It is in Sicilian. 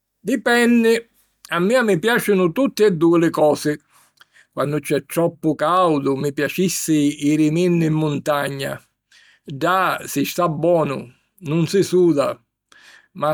Dipenni. A mia mi piàcinu tutti e dui li cosi. Quannu c'è troppu càudu, mi piacissi jiriminni 'n muntagna; ddà si sta bonu, nun si suda. Ma a